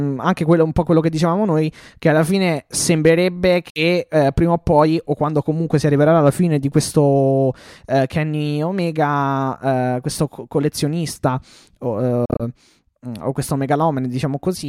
mm, anche quello, un po' quello che dicevamo noi, che alla fine sembrerebbe che eh, prima o poi, o quando comunque si arriverà alla fine di questo eh, Kenny Omega, eh, questo co- collezionista o, eh, o, questo megalomane, diciamo così,